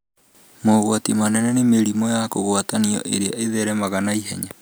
Mũgwati mũnene nĩ mĩrimũ ya kũgwatanio ĩrĩa ĩtheremaga na ihenya